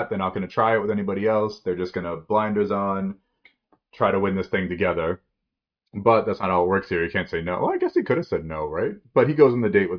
They're not going to try it with anybody else. They're just going to blinders on, try to win this thing together. But that's not how it works here. You can't say no. Well, I guess he could have said no, right? But he goes on the date with